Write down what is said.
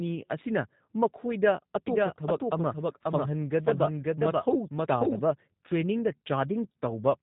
ꯑꯁꯤꯅ ꯃꯈꯣꯏꯗ ꯑꯇꯣꯞꯄ ꯊꯕꯛ ꯑꯃ ꯐꯪꯍꯟꯒꯗꯕ ꯃꯊꯧ ꯇꯥꯗꯕ ꯇ꯭ꯔꯦꯅꯤꯡꯗ ꯆꯥꯗꯤꯡ ꯇꯧꯕ